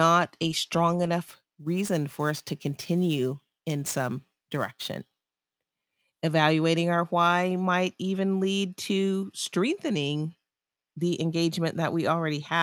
not a strong enough reason for us to continue in some direction. Evaluating our why might even lead to strengthening the engagement that we already